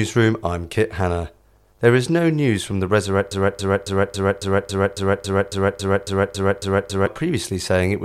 newsroom, I'm Kit Hanna. There is no news from the resurrected previously saying it